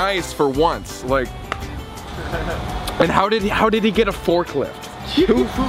nice for once. Like, and how did he, how did he get a forklift? Who, finds a